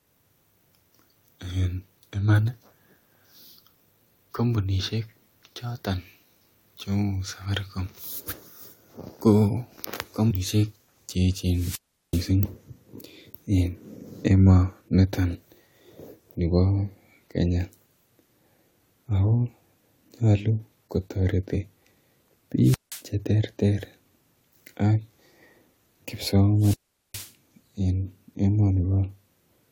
Kampunisiek choton cheuu safaricom ih, ko kampunisiek choton cheechen en emoni bo Kenya. Eecchen kampunisiek chu kotienge icheket chekikotes musuaknotetab en emoni. Ak kikong'ete icheket koib soet en me'ngik choton chebo